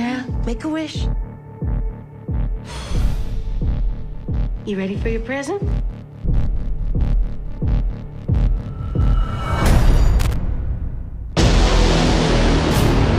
now, make a wish. You ready for your present?